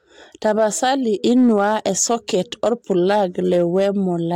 tapasali inuaa esoket orpulag le wemo